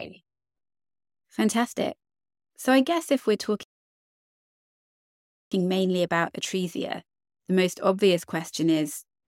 training. Fantastic. So, I guess if we're talking mainly about atresia, the most obvious question is